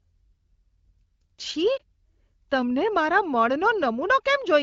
છી. તમને મારા મળનો નમૂનો કેમ જોઈએ